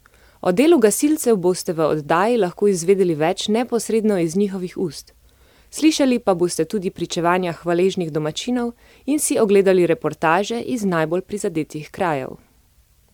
O delu gasilcev boste v oddaji lahko izvedeli več neposredno iz njihovih ust, slišali pa boste tudi pričevanja hvaležnih domačinov in si ogledali reportaže iz najbolj prizadetih krajev.